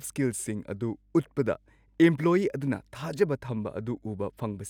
ꯁ꯭ꯀꯤꯜꯁꯤꯡ ꯑꯗꯨ ꯎꯠꯄꯗ ꯏꯝꯄ꯭ꯂꯣꯌꯤ ꯑꯗꯨꯅ ꯊꯥꯖꯕ ꯊꯝꯕ ꯑꯗꯨ ꯎꯕ ꯐꯪꯕꯁꯤ